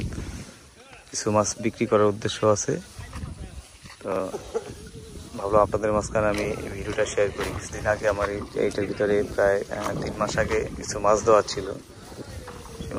কিছু মাছ বিক্রি করার উদ্দেশ্য আছে তো ভাবলাম আপনাদের মাঝখানে আমি ভিডিওটা শেয়ার করি কিছুদিন আগে আমার এইটার ভিতরে প্রায় তিন মাস আগে কিছু মাছ দেওয়া ছিল সেই